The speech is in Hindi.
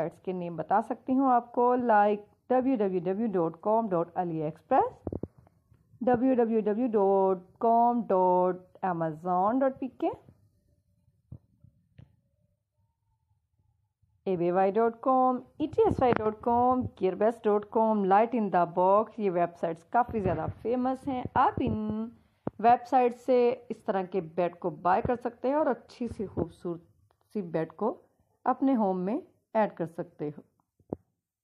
के नेम बता सकती हूँ आपको like W W W dot com dot AliExpress W W W dot com dot Amazon dot P के best dot com light in the box ये वेबसाइट्स काफ़ी ज़्यादा फेमस हैं आप इन वेबसाइट से इस तरह के बेड को बाय कर सकते हैं और अच्छी सी खूबसूरत सी बेड को अपने होम में ऐड कर सकते हो